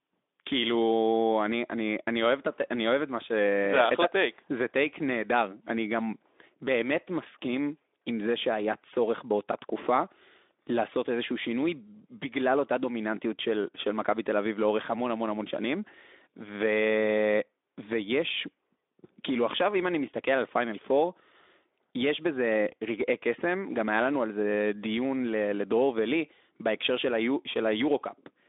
כאילו, אני, אני, אני, אוהב, את, אני אוהב את מה ש... זה אחלה טייק. זה טייק נהדר. אני גם באמת מסכים עם זה שהיה צורך באותה תקופה לעשות איזשהו שינוי בגלל אותה דומיננטיות של, של מכבי תל אביב לאורך המון המון המון שנים. ו, ויש, כאילו עכשיו אם אני מסתכל על פיינל 4, יש בזה רגעי קסם, גם היה לנו על זה דיון לדרור ולי בהקשר של, היו, של היורו-קאפ.